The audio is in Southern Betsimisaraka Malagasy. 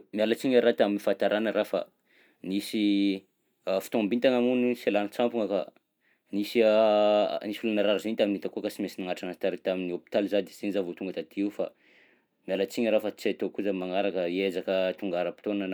Miala tsiny araha tam'fahatarana raha fa nisy fotoam-bintana hono sy ialan-tsampona ka nisy nisy olona narary zainy taminay takao ka sy mainsy nanatitra anazy tary tamin'ny hôpitaly za de zainy za vao tonga taty io fa miala tsigny araha fa tsy ataoko koza am'magnaraka, hiezaka tonga ara-potoana na